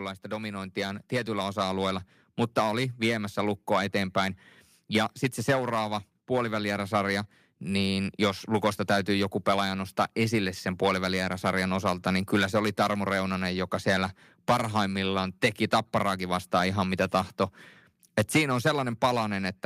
tietynlaista dominointiaan tietyillä osa-alueilla, mutta oli viemässä lukkoa eteenpäin. Ja sitten se seuraava puolivälieräsarja – niin jos Lukosta täytyy joku pelaaja nostaa esille sen puolivälieräsarjan osalta, niin kyllä se oli Tarmo Reunanen, joka siellä parhaimmillaan teki tapparaakin vastaan ihan mitä tahto. Et siinä on sellainen palanen, että